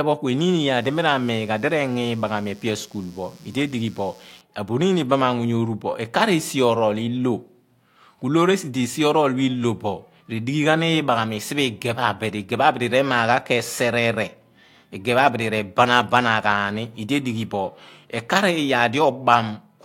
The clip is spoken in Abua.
ku eniin iyaar di mi r`echighi ghaan libaaghami siphe pho̱ ige pho abidi. Igeeh pho abidi re maar ghan ke serere igeh pho abidi r`ebanabana ghaan ni. Idie dighi bo ekaar iyaar di oḇaam ku